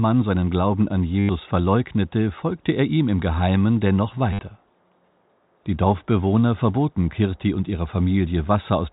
seinen Glauben an Jesus verleugnete, folgte er ihm im Geheimen dennoch weiter. Die Dorfbewohner verboten Kirti und ihrer Familie, Wasser aus